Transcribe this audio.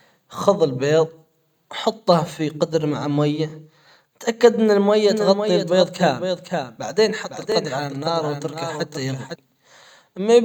خذ البيض حطه في قدر مع مية تأكد ان المية تغطي البيض كامل بعدين حط القدر على النار واتركه حتى يغلي أما